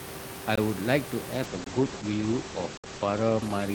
I would like to have a good view of Paramaribo